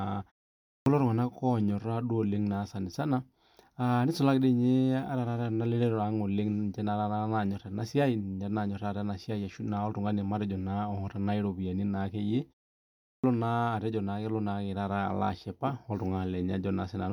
toltunganak oonyora naa, Ore ninye teneeta iropiani nejo naa ake peelo naa aashipa naa oltungani lenye